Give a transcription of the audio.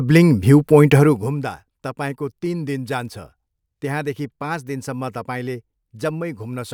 Gidabling view पोइन्टहरू घुम्दा तपाईँको तिन दिन जान्छ, त्यहाँदेखि पाँच दिनसम्म तपाईँले जम्मै घुम्न